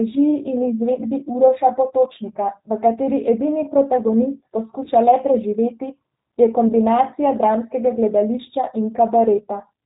režiji in izvedbi Uroša Potočnika, v kateri edini protagonist poskuša le preživeti, je kombinacija dramskega gledališča in kabareta.